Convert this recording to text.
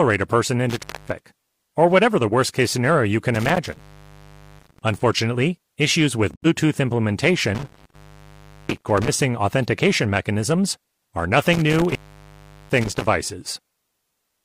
a person into or whatever the worst case scenario you can Unfortunately, issues with Bluetooth implementation, missing authentication mechanisms, are nothing devices.